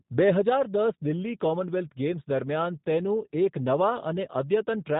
બે હજાર દસ દિલ્હી કોમનવેલ્થ ગેમ્સ દરમિયાન તેનું એક નવા અને અદ્યતન